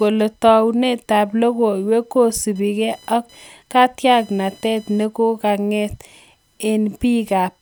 kole taunetap logoiwek kosupi ge ak katiaknatet ne kokakong'et engbiik ap